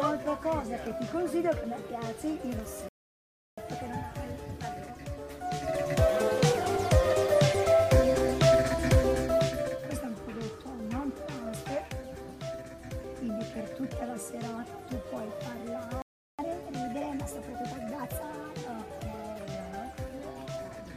Un'altra cosa che ti consiglio è che mi piace il rossetto che non hai. quindi per tutta la serata tu puoi parlare, ridere, ma soprattutto aggazzare.